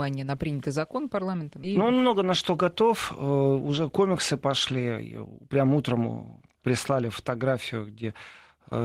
внимания на принятый закон парламентом, И... Ну, он много на что готов. Э, уже комиксы пошли. Прям утром прислали фотографию, где